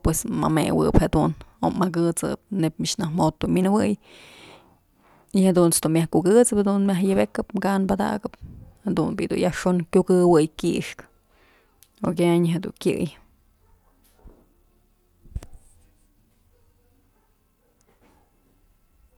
pues ma'a mëwëp jedun o ma'a kësëp neybmich najk jo'ot dun wi'in jëwëy y jadut's dun myak ku kësëp jadun myaj yëbëkëp kan pëdakëp jadun bi'i dun yajxon kyukëwëy kyxkë okyanyë jedun kyëy.